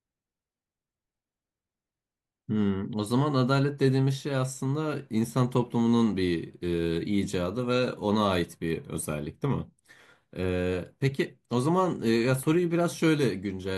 Hmm, o zaman adalet dediğimiz şey aslında insan toplumunun bir e, icadı ve ona ait bir özellik, değil mi? Ee, peki o zaman e, ya soruyu biraz şöyle güncelleyeyim.